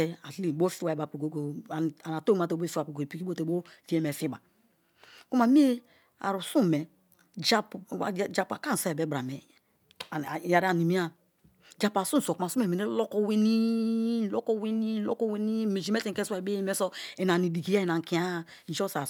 atleast bo finbra bo̱ apu goye-goye ani atomina te boye fibariapu i̱ pi̱ki̱ bote bo fiye me fiba kuma me̱ arusun me japu ke ani soi be brame yeri animiya japu arusun sokuma arusun me meni loko wenii loko wenii, loko wenii minji me te i̱ ke swa be ye me so i ani dikiya i ani kian i just aeusun